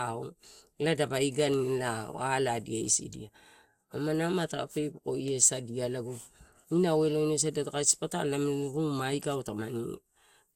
lao elae dapa ida in lao, aladia isidia amana amata pepekoiasadia lago inau leloainau sagiato. Kasi patalo namin ruma aikava tamani